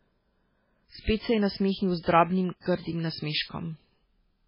Spet se je nasmehnil z drobnim, grdim nasmeškom.